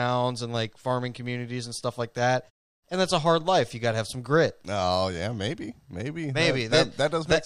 towns and like farming communities and stuff like that and that's a hard life. You got to have some grit. Oh yeah, maybe, maybe, maybe that that, that, that does that, make